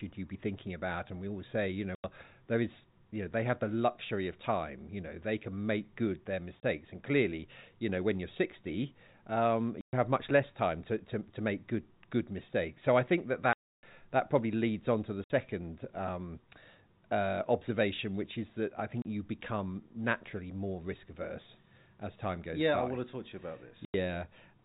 should you be thinking about and we always say you know well there is you know they have the luxury of time you know they can make good their mistakes and clearly you know when you're 60 um, you have much less time to, to, to make good good mistake. So I think that that, that probably leads on to the second um, uh, observation, which is that I think you become naturally more risk averse as time goes yeah, by. Yeah, I want to talk to you about this. Yeah,